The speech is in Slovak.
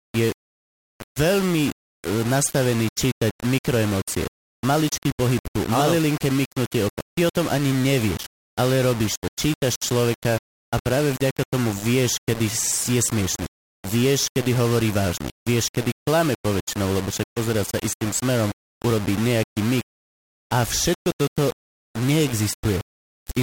je veľmi uh, nastavený čítať mikroemócie. Maličký pohyb tu, Áno. malilinké myknutie oka. Ty o tom ani nevieš, ale robíš to. Čítaš človeka a práve vďaka tomu vieš, kedy je smiešný Vieš, kedy hovorí vážne. Vieš, kedy klame poväčšinou, lebo však pozera sa istým smerom, urobí nejaký mik. A všetko toto neexistuje v